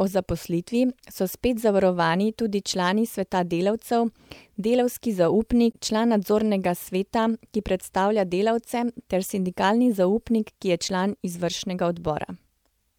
o zaposlitvi so spet zavarovani tudi član sveta delavcev, delavski zaupnik, član nadzornega sveta, ki predstavlja delavce, ter sindikalni zaupnik, ki je član izvršnega odbora.